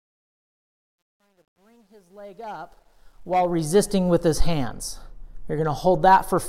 now is he's trying to bring his leg up while resisting with his hands. You're going to hold that for